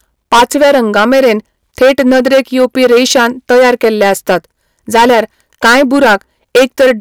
पाचव्या रंगामेरेन थेट नदरेक येवपी रेशान तयार केल्ले आसतात, जाल्यार कांय बुराक एक तर